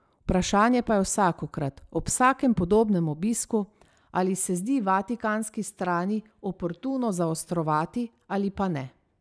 Vprašanje pa je vsakokrat, ob vsakem podobnem obisku, ali se zdi vatikanski strani oportuno zaostrovati ali pa ne.